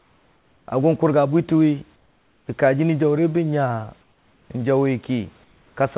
ə gʊn kʊrgə bwitə wi kə kə jinii jəʊri ban nyə ə jəʊ wi ki,